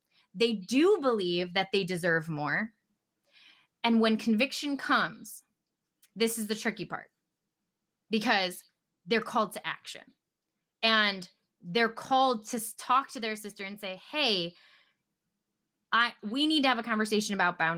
they do believe that they deserve more and when conviction comes this is the tricky part because they're called to action and they're called to talk to their sister and say hey I we need to have a conversation about